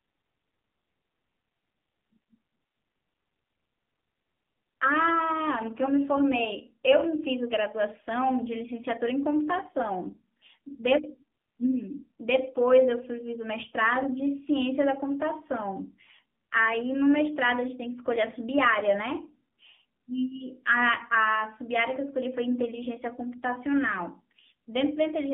Ah, no que eu me formei, eu fiz graduação de licenciatura em computação. De- Hum, Depois eu fui, fiz o mestrado de ciência da computação. Aí no mestrado a gente tem que escolher a sub-área, né? E a, a sub-área que eu escolhi foi inteligência computacional. Dentro da inteligência